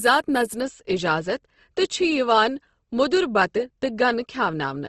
آزاد نژنَس اجازت تہٕ چھِ یِوان مۄدُر بتہٕ تہٕ گنہٕ کھیٚوناونہٕ۔